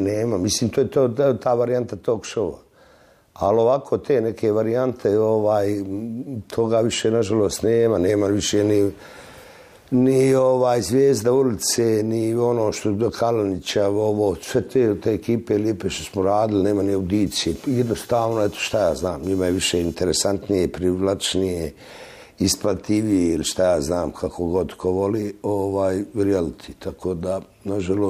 nema. Mislim, to je to, ta, varijanta tog šova. Ali ovako te neke varijante, ovaj, toga više, nažalost, nema, nema više ni ni ovaj zvijezda ulice, ni ono što do Kalanića, ovo, sve te, ekipe lijepe što smo radili, nema ni audicije. Jednostavno, eto šta ja znam, ima je više interesantnije, privlačnije isplativiji ili šta ja znam kako god ko voli ovaj reality. Tako da, nažalost,